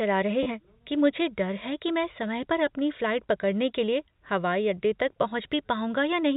चला रहे हैं कि मुझे डर है कि मैं समय पर अपनी फ्लाइट पकड़ने के लिए हवाई अड्डे तक पहुँच भी पाऊँगा या नहीं।